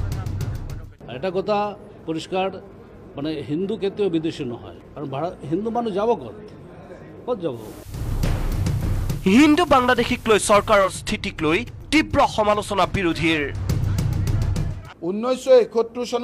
এটা কথা পৰিষ্কাৰ মানে হিন্দু কেতিয়াও বিদেশী নহয় কাৰণ হিন্দু মানুষ যাব কত কত যাব হিন্দু বাংলাদেশীক লৈ চৰকাৰৰ স্থিতিক লৈ তীব্ৰ সমালোচনা বিৰোধীৰ ঊনৈছশ একসত্তৰ চনৰ